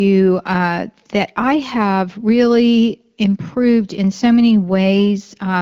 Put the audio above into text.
you uh, that I have really improved in so many ways um,